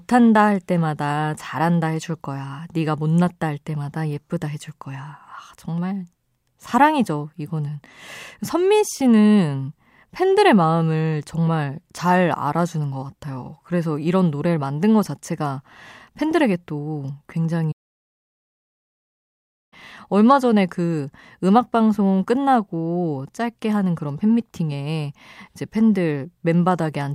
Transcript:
못한다 할 때마다 잘한다 해줄 거야. 네가 못났다 할 때마다 예쁘다 해줄 거야. 아, 정말 사랑이죠, 이거는. 선미 씨는 팬들의 마음을 정말 잘 알아주는 것 같아요. 그래서 이런 노래를 만든 것 자체가 팬들에게 또 굉장히 얼마 전에 그 음악 방송 끝나고 짧게 하는 그런 팬미팅에 이제 팬들 맨바닥에